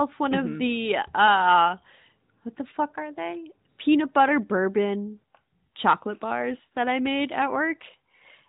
one mm-hmm. of the uh what the fuck are they? Peanut butter bourbon chocolate bars that I made at work.